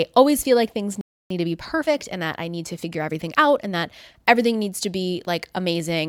always feel like things need to be perfect and that I need to figure everything out and that everything needs to be like amazing